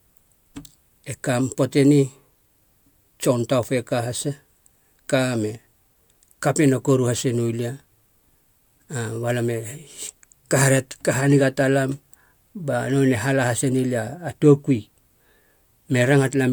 kam, poata eni e john taufa e ka has, ka me kapiana koru hase noulia ah, balam e ka haniga talam ba nonei e hala hase nelia a toukui me ranga tala